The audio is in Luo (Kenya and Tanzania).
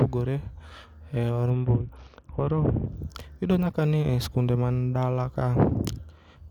mopogore e yor mbui koro iyudoni nyakani e skunde man dala ka